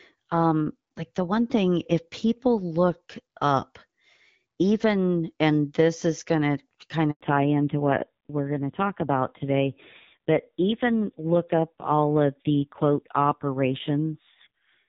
um like the one thing if people look up even and this is going to kind tie into what we're going to talk about today but even look up all of the quote operations